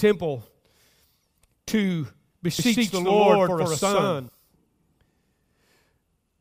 temple to beseech the Lord for a son.